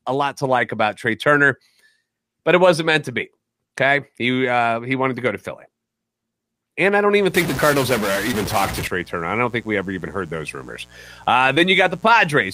a lot to like about Trea Turner, but it wasn't meant to be. Okay, he uh, he wanted to go to Philly. And I don't even think the Cardinals ever uh, even talked to Trea Turner. I don't think we ever even heard those rumors. Uh, then you got the Padres, who